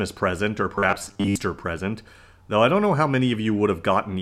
present, or perhaps Easter present, though I don't know how many of you would have gotten